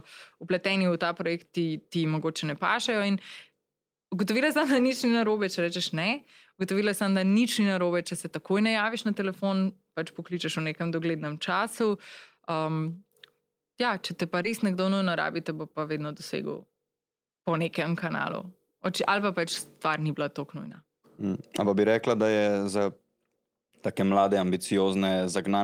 upleteni v ta projekt, ti, ti mogoče ne pašejo. Ugotovila sem, da nič ni narobe, če rečeš ne. Ugotovila sem, da nič ni narobe, če se takoj ne javiš na telefon, pač pokličeš v nekem doglednem času. Um, ja, če te pa res nekdo nujno rabi, bo pa vedno dosegel po nekem kanalu. Oči, ali pa pač stvar ni bila tako nujna. Mm. Ampak bi rekla, da je za tako mlade, ambiciozne, zagnane